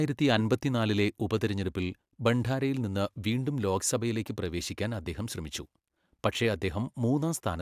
ആയിരത്തിതൊള്ളയിരത്തിഅമ്പത്തിനാലിലെ ഉപതെരഞ്ഞെടുപ്പിൽ ഭണ്ഡാരയിൽ നിന്ന് വീണ്ടും ലോക്സഭയിലേക്ക് പ്രവേശിക്കാൻ അദ്ദേഹം ശ്രമിച്ചു, പക്ഷേ അദ്ദേഹം മൂന്നാം സ്ഥാനത്താണ്